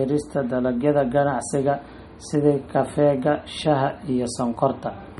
beerista dalagyada ganacsiga sida kafeega, shaaha, iyo sonkorta.